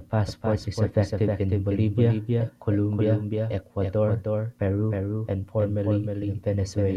The passport is effective in Bolivia, Colombia, Ecuador, Peru and formerly, in